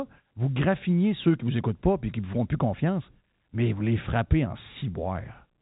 vous graffinez ceux qui ne vous écoutent pas et qui ne vous font plus confiance, mais vous les frappez en ciboire.